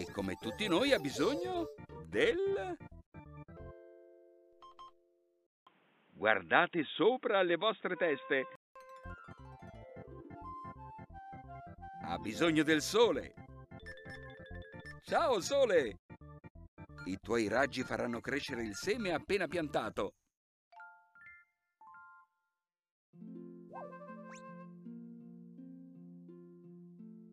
come tutti noi ha bisogno del... Guardate sopra le vostre teste. ha bisogno del sole. Ciao sole! I tuoi raggi faranno crescere il seme appena piantato.